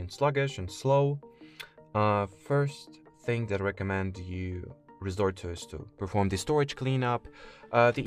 sluggish and slow, uh, first thing that I recommend you resort to is to perform the storage cleanup. Uh, the